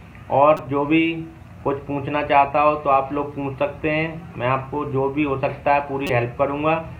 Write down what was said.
और जो भी कुछ पूछना चाहता हो तो आप लोग पूछ सकते हैं मैं आपको जो भी हो सकता है पूरी हेल्प करूँगा